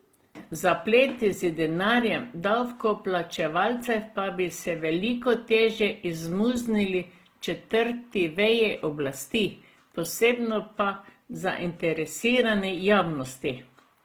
Zapleti z denarjem davkoplačevalcev pa bi se veliko težje izmuznili četrti veji oblasti, posebno pa zainteresirani javnosti.